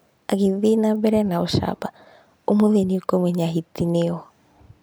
Agĩthiĩ na mbere na ũcamba, "Ũmũthĩ nĩ ũkũmenya hiti nĩ ũũ."